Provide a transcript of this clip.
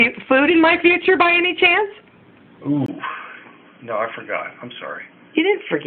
food in my future by any chance? Ooh, no, I forgot. I'm sorry. You didn't